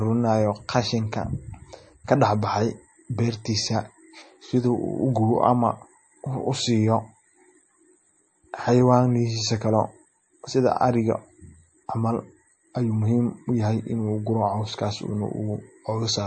aruurinayo qashinka kadaxbaxay beertiisa sidu u gubo ama u siiyo xayawanahiisa kale sida ariga camal ayu muhiim u yahay inu u guro cawskas inu ooga saaro